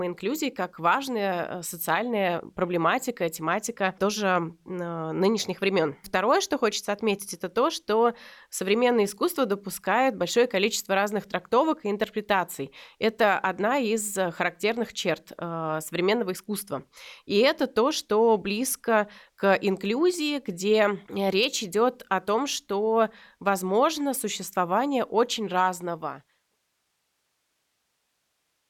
инклюзии как важная э, социальная проблематика, тематика тоже э, нынешних времен. Второе, что хочется отметить, это то, что современное искусство допускает большое количество разных трактовок и интерпретаций. Это одна из э, характерных черт современного искусства. И это то, что близко к инклюзии, где речь идет о том, что возможно существование очень разного очень разных проявлений, очень разных